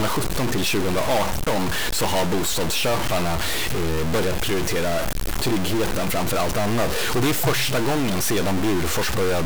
2017 till 2018 så har bostadsköparna eh, börjat prioritera tryggheten framför allt annat. Och det är första gången sedan Bjurfors började